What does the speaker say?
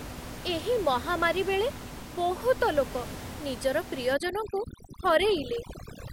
ଏହି ମହାମାରୀ ବେଳେ ବହୁତ ଲୋକ ନିଜର ପ୍ରିୟଜନଙ୍କୁ ହରେଇଲେ ।